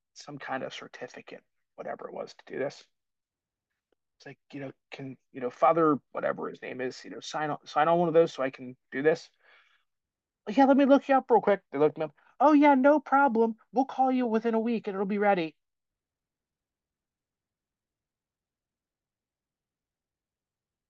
some kind of certificate, whatever it was, to do this. It's like, you know, can, you know, Father, whatever his name is, you know, sign on sign on one of those so I can do this. yeah, let me look you up real quick. They looked me up. Oh yeah, no problem. We'll call you within a week and it'll be ready.